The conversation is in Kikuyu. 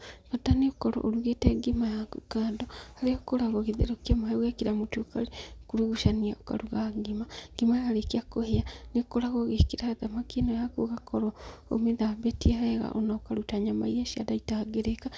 bata nĩ ũkorũo ũrugĩte ngima yaku kando. Harĩa ũkoragwo ũgĩtherũkia maĩ ũgekĩra mũtu ũgakurugucania ũkaruga ngima, ngima yarĩkia kũhĩa nĩ ũkoragũo ũgĩkĩra thamaki ĩno yaku ũgakorũo ũmĩthambĩtie wega na ũkaruta nyama cia nda itangĩrĩka,